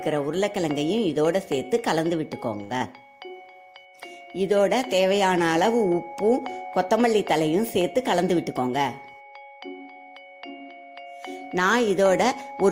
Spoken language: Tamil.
உருளைக்கிழங்கையும் இதோட சேர்த்து கலந்து விட்டுக்கோங்க இதோட தேவையான அளவு உப்பும் கொத்தமல்லி தலையும் சேர்த்து கலந்து விட்டுக்கோங்க நான் இதோட ஒரு